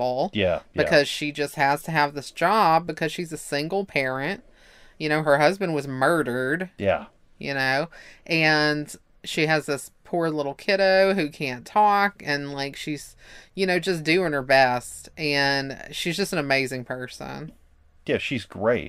Yeah. Because yeah. she just has to have this job because she's a single parent. You know, her husband was murdered. Yeah. You know, and she has this poor little kiddo who can't talk and like she's you know just doing her best and she's just an amazing person yeah she's great